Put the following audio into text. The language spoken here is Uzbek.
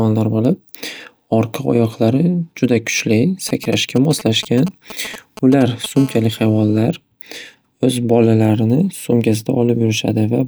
hayvonlar bo‘lib, orqa oyoqlari juda kuchli sakrashga moslashgan. Ular sumkali hayvonlar, o‘z bolalarini sumkasida olib yurishadi va